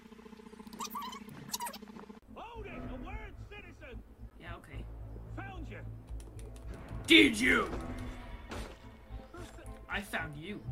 Did you?